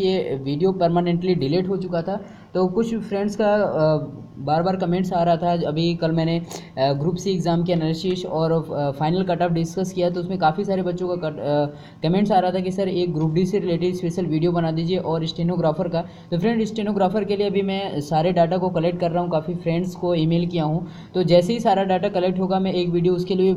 ये video permanently delete हो चुका था तो कुछ फ्रेंड्स का बार बार कमेंट्स आ रहा था अभी कल मैंने ग्रुप सी एग्ज़ाम के एनालिसिस और फाइनल कट ऑफ डिस्कस किया तो उसमें काफ़ी सारे बच्चों का कमेंट्स आ रहा था कि सर एक ग्रुप डी से रिलेटेड स्पेशल वीडियो बना दीजिए और स्टेनोग्राफर का तो फ्रेंड स्टेनोग्राफर के लिए अभी मैं सारे डाटा को कलेक्ट कर रहा हूँ काफ़ी फ्रेंड्स को ई किया हूँ तो जैसे ही सारा डाटा कलेक्ट होगा मैं एक वीडियो उसके लिए भी